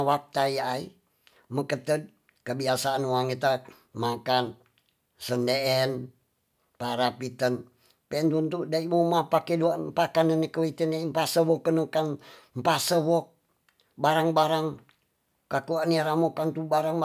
wakta yaai meketet kebiasaan wange ta makan sendeen para piten pendun tu dai buma pake duan paka ne ne kewiten nei mpase wo kenu kan mpase wok barang barang kakoa nia ramokan tu barang